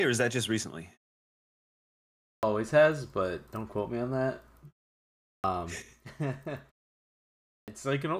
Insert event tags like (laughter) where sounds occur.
or is that just recently? always has, but don't quote me on that. Um, (laughs) it's like an old,